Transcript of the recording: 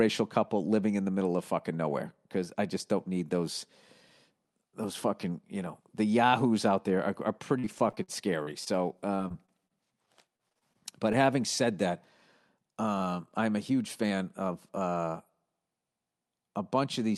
interracial couple living in the middle of fucking nowhere because I just don't need those. Those fucking, you know, the yahoos out there are, are pretty fucking scary. So, um, but having said that, um, I'm a huge fan of uh, a bunch of these